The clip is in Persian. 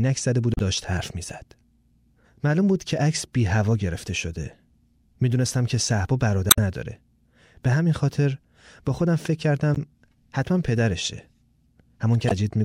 عینک زده بود داشت حرف میزد. معلوم بود که عکس بی هوا گرفته شده. میدونستم که صحبا برادر نداره. به همین خاطر با خودم فکر کردم حتما پدرشه. همون کسی مجید